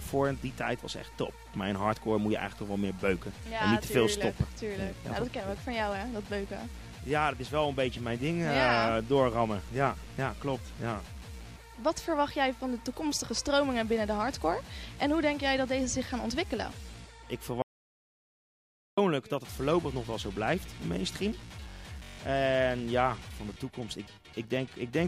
voor die tijd was echt top. Maar in hardcore moet je eigenlijk toch wel meer beuken. Ja, en niet te veel stoppen. Tuurlijk. Ja, dat kennen we ook van jou, hè, dat beuken. Ja, dat is wel een beetje mijn ding doorrammen. Ja, ja klopt. Ja. Wat verwacht jij van de toekomstige stromingen binnen de hardcore? En hoe denk jij dat deze zich gaan ontwikkelen? Ik verwacht persoonlijk dat het voorlopig nog wel zo blijft, mainstream. En ja, van de toekomst. Ik, ik, denk, ik denk